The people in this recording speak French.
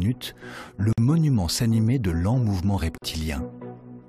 minutes, le monument s'animer de lents mouvements reptiliens.